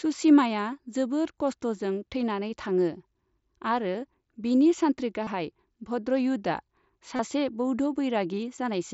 सुसीमाया जोबोद खस्टजों थैनानै थाङो, आरो बिनि सान्त्रि गाहाय भद्रयुधआ सासे बौद्ध बैरागि जानायसै।